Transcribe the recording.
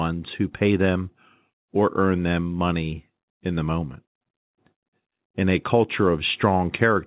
ones who pay them or earn them money in the moment. In a culture of strong character,